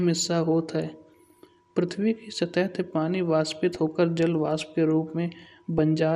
हिस्सा होत है। पृथ्वी की सतह से पानी वाष्पित होकर जलवाष्प के रूप में बन जात